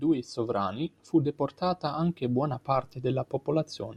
due sovrani fu deportata anche buona parte della popolazione.